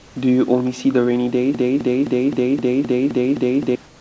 do you only see the rainy days